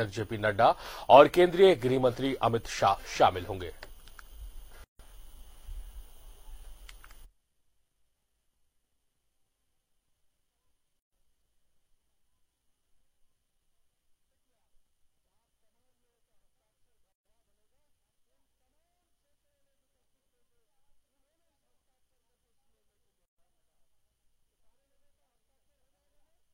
अध्यक्ष जेपी नड्डा और केंद्रीय गृह मंत्री अमित शाह शामिल होंगे